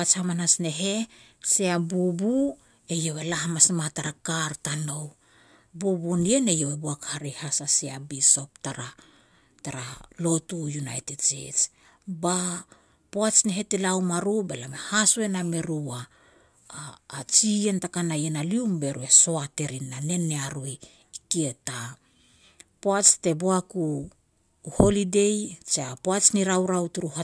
Poaj hamanas ne heh, sia bubu, eiau e la hamas ma tara kar tanou. Bubu nien eiau e boak hare has a sia Bisop tara-tara lotu United Church. Ba poaj ne heh ti la ua ma ru be lam e haso e nam eru a-a-a jiien te ka na ien a lium, be ru e soat e rin na nen ia ru i Kieta. Poaj te boak u-u holiday jia poaj ni raurau turu